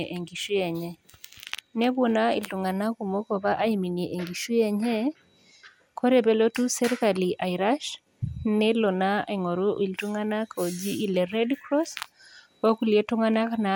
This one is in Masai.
enkishui enye. Nepuo naa iltunganak kumok apa aiminie enkishui enye, ore peyie elotu serkali airash nelo naa aingoru iltunganak ooji ele redcross okulie tunganak naa